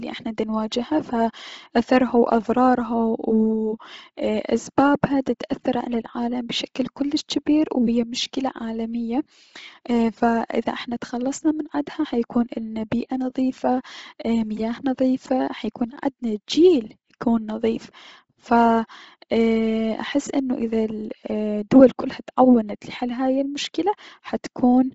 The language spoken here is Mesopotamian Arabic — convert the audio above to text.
احنا دنواجهها، فاثرها و اضرارها و اي- اسبابها دتأثر على العالم بشكل كلش جبير و هي مشكلة عالكية، فأذا احنا تخلصنا من عدها حيكون النا بيئة نظيفة، اي-مياه نظيفة حيكون عدنا جيل انو يكون نظيف فأحس انو اذا الدول كلها تعونت لحل هذي المشكلة، حتكون